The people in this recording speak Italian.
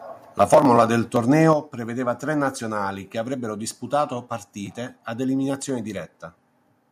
La formula del torneo prevedeva tre nazionali che avrebbero disputato partite ad eliminazione diretta.